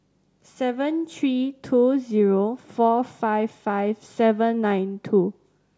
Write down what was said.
seven three two zero four five five seven nine two